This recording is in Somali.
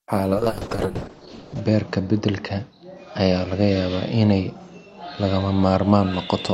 Xaaladaha daran, beerka beddelka ayaa laga yaabaa inay lagama maarmaan noqoto.